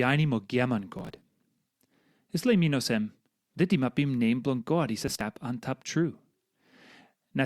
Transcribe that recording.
biani mo geman god. Isle minosem, litim apim name blon godi se stap antap true. Na